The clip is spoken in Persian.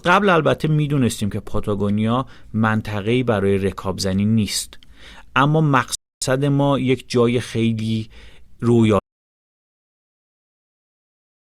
قبل البته میدونستیم که پاتاگونیا منطقه‌ای برای رکابزنی نیست اما مقصد ما یک جای خیلی رویایی